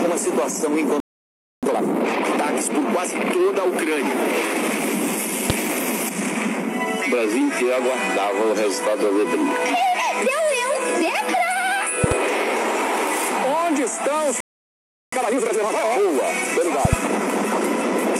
Uma situação incontrolável. Ataques por quase toda a Ucrânia Brasil inteiro aguardava o resultado da zebrinha. Deu eu, Zebra! Onde estão os cavalinhos do Brasileirão? Agora é hora. Boa, verdade